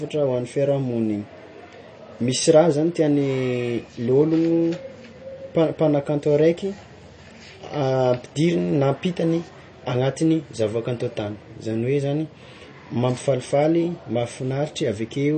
hoan'ny fiarahamoniny, misy raha zany tian'ny olo mpanakanto araiky ampidiriny na ampitany agnatiny zavakanto ataony zany hoe zany mampifalifaly, mahafinaritry, avekeo